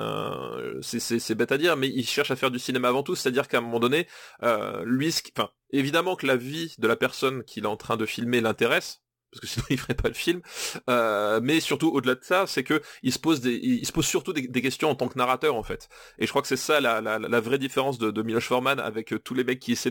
euh, c'est bête à dire, mais il cherche à faire du cinéma avant tout, c'est-à-dire qu'à un moment donné, euh, lui, enfin, évidemment que la vie de la personne qu'il est en train de filmer l'intéresse, parce que sinon il ferait pas le film. Euh, mais surtout au-delà de ça, c'est que il se pose des, il se pose surtout des, questions en tant que narrateur en fait. Et je crois que c'est ça la, la, la, vraie différence de, de Miloš Forman avec euh, tous les mecs qui essaient